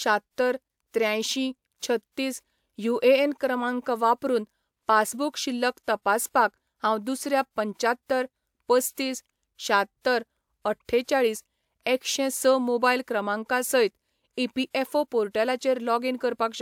शात्तर त्र्यांयशीं छत्तीस युएएन क्रमांक वापरून पासबुक शिल्लक तपासपाक हांव दुसऱ्या पंच्यात्तर पस्तीस शात्तर अठ्ठेचाळीस एकशें स मोबायल क्रमांका सयत ईपीएफओ पोर्टलाचेर लॉगीन करपाक